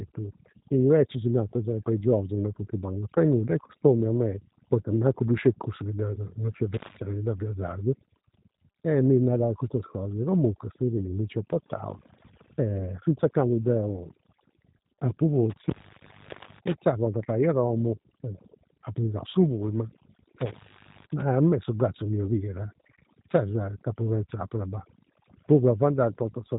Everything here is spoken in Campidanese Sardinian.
stetiu, i' becius nant sempri a i giovunus ca non funt bonus a fai nudda. E cust'omini a mei, poita mancu ddu scidia cussu ca deu non fia venezianu, chi deu fiu sardu, mi narat custas cosas. Comunque a sa fini mi nc'iat portau e finzas a candu deu apu potziu inzaras po torrai a domu apu pigau su pullman. Ma a mei su bratzu mi 'oliat e inzaras ita apu penzau, bah imui provu andai al pronto